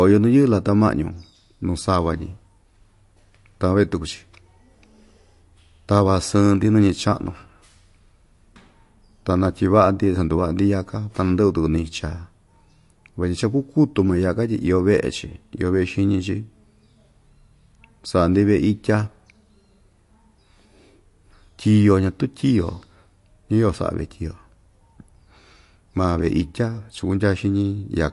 Oo iyo nuu yɨꞌɨ lata maꞌñu nuu sava‑ñi ta vee tuku‑chi tava sɨɨn‑ndi nɨñɨ chaꞌnu ta natyivaꞌa‑ndi sanduvaꞌa‑ndi yaka ta nandɨvɨ tuku nɨñɨ chaa vatyi cha kuu kutu maa yaka tyi iyo veꞌe‑chi iyo veꞌe xiñi‑chi saꞌa‑ndi veꞌe itya tyio ñatuu tyio ñayoo saꞌa veꞌe tyio maa veꞌe itya chikundyaa xiñi yaka